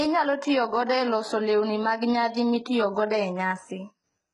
inyalo tiyo godo e loso lewni mag nyadhi mitiyo godo e nyasi